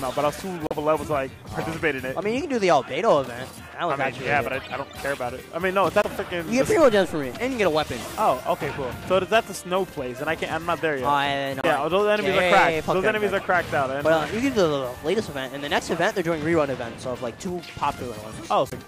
out, but I was too low of a level to like participate in it. I mean, you can do the Albedo event. That was I mean, yeah, good. but I, I, don't care about it. I mean, no, that's a freaking. You get pre-roll gems me, and you get a weapon. Oh, okay, cool. So that's the snow place, and I can't. I'm not there yet. Oh, and, yeah, those enemies yeah, are cracked. Yeah, yeah, those enemies man. are cracked out. And but uh, you can do the latest event, and the next event they're doing rerun events of like two popular ones. Oh, sick.